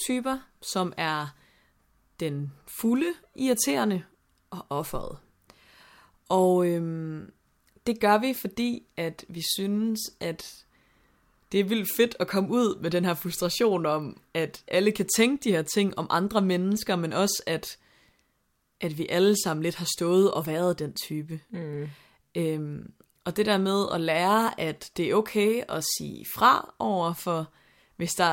typer, som er den fulde irriterende og offeret. Og øhm, det gør vi, fordi at vi synes, at det er vildt fedt at komme ud med den her frustration om, at alle kan tænke de her ting om andre mennesker, men også at, at vi alle sammen lidt har stået og været den type. Mm. Øhm, og det der med at lære, at det er okay at sige fra over for, hvis, der,